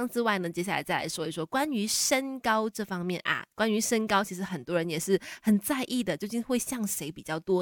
之外呢，接下来再来说一说关于身高这方面啊。关于身高，其实很多人也是很在意的。究竟会像谁比较多